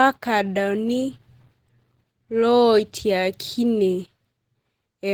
ifakadoni loitiakine